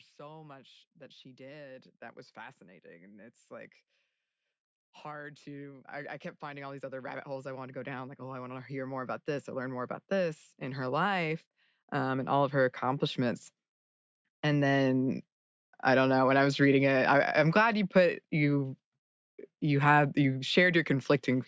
so much that she did that was fascinating. And it's like hard to, I, I kept finding all these other rabbit holes I wanted to go down. Like, oh, I want to hear more about this or learn more about this in her life um, and all of her accomplishments. And then I don't know. When I was reading it, I, I'm glad you put you you had you shared your conflicting